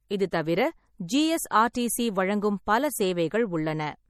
இது தவிர, ஜி.எஸ்.ஆர்.டி.சி வழங்கும் பல சேவைகள் உள்ளன.